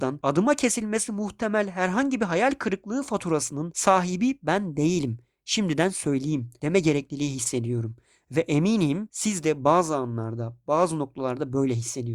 adıma kesilmesi muhtemel herhangi bir hayal kırıklığı faturasının sahibi ben değilim. Şimdiden söyleyeyim deme gerekliliği hissediyorum. Ve eminim siz de bazı anlarda, bazı noktalarda böyle hissediyorsunuz.